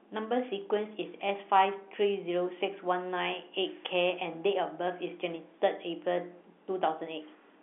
Number sequence IS S five three Zero six one nine eight K and Date of birth IS twenty Third April two thousand and eight